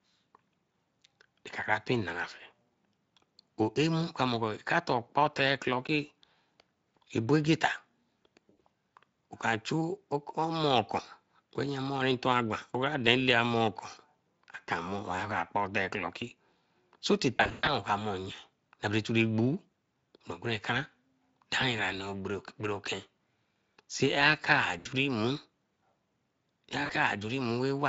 Kakiripi nara fe. O amu ka mor ku kai tey tere-clocki abogeta. Oka chu omo okun re yama un nton agwan. Oka den amor okun atamor tere-clocki to tita tanu-yon oka mon nye babere chu igboor bae eku nkaran dan nye ba nee ogbere okai. See er okai ajii mmu rewa.